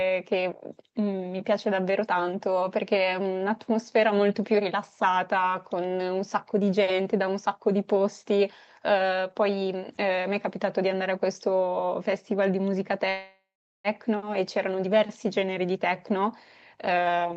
che mm, mi piace davvero tanto perché è un'atmosfera molto più rilassata, con un sacco di gente da un sacco di posti. Eh, poi eh, mi è capitato di andare a questo festival di musica techno e c'erano diversi generi di techno ehm,